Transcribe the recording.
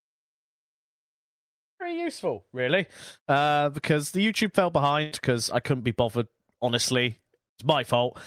very useful, really, uh, because the YouTube fell behind because I couldn't be bothered. Honestly, it's my fault.